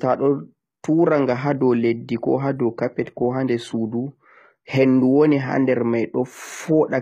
ghadon turanga haa doo leddi ko haa doo capet ko haa doo suudu hendu wooni haander mei don fooda